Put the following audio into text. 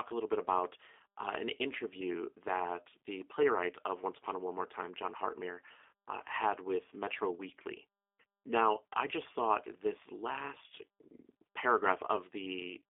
a little bit about uh, an interview that the playwright of Once Upon a One More Time, Jon Hartmere, uh, had with Metro Weekly. Now, I just thought this last paragraph of the